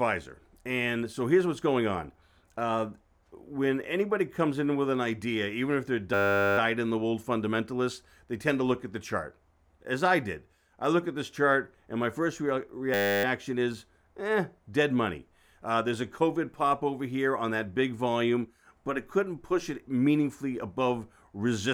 Pfizer. And so here's what's going on. Uh, when anybody comes in with an idea, even if they're dyed in the wool fundamentalists, they tend to look at the chart, as I did. I look at this chart, and my first re- reaction is, eh, dead money. Uh, there's a COVID pop over here on that big volume, but it couldn't push it meaningfully above resistance